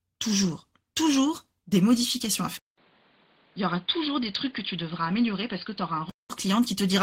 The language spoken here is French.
toujours, toujours des modifications à faire il y aura toujours des trucs que tu devras améliorer parce que tu auras un retour client qui te dira